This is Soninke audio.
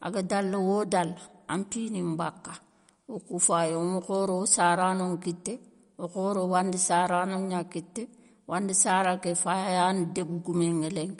aga dala wo dala, an mpini mbaka, okou fayi oma khoro o sarano nkité, okhoro wandi sarano gna kité, wandi sara ké fayi ayani, débégouméŋa lenki